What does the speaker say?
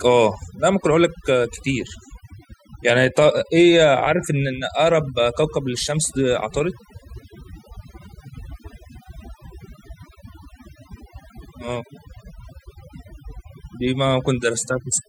اه لا ممكن اقول لك آه، كتير يعني طا... ايه عارف ان ان اقرب كوكب للشمس ده عطارد اه دي ما كنت درستها في